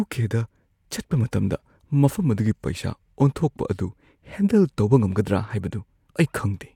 ꯀꯦ. ꯗ ꯆꯠꯄ ꯃꯇꯝꯗ ꯃꯐꯝ ꯑꯗꯨꯒꯤ ꯄꯩꯁꯥ ꯑꯣꯟꯊꯣꯛꯄ ꯑꯗꯨ ꯍꯦꯟꯗꯜ ꯇꯧꯕ ꯉꯝꯒꯗ꯭ꯔꯥ ꯍꯥꯏꯕꯗꯨ ꯑꯩ ꯈꯪꯗꯦ꯫